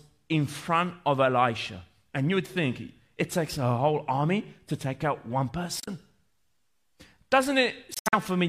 in front of Elisha. And you would think it takes a whole army to take out one person. Doesn't it sound familiar